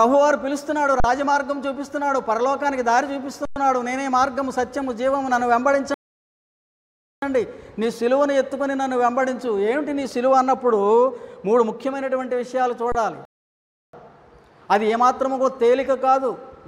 ప్రభువారు పిలుస్తున్నాడు రాజమార్గం చూపిస్తున్నాడు పరలోకానికి దారి చూపిస్తున్నాడు నేనే మార్గము సత్యము జీవము నన్ను వెంబడించండి నీ సిలువను ఎత్తుకొని నన్ను వెంబడించు ఏమిటి నీ సిలువ అన్నప్పుడు మూడు ముఖ్యమైనటువంటి విషయాలు చూడాలి అది ఏమాత్రము ఒక తేలిక కాదు